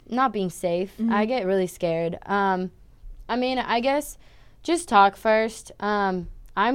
not being safe. Mm-hmm. I get really scared. Um, I mean, I guess just talk first. Um, I'm